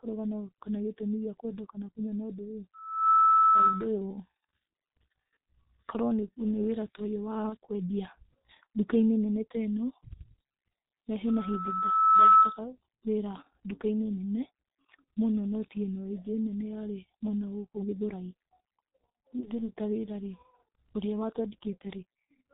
karũgano gakoniĩ gĩtũmi gĩa kwenda kana kũmena ũndũ ũyũ ?Korwo nĩ wĩra ya ũyũ wa kwendia duka-inĩ nene ta ĩno na hena hĩndĩ ndarutaga wĩra duka-inĩ nene mũno no ti ĩno, ĩngĩ nene yarĩ mwena wa na gũkũ Gĩthũrai, rĩu ngĩruta wĩra ũrĩa watwandĩkĩte rĩ